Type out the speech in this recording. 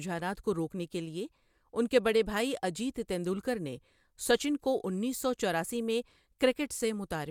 رجحانات کو روکنے کے لیے، ان کے بڑے بھائی اجیت تینڈولکر نے سچن کو انیس سو چوراسی میں کرکٹ سے متعارف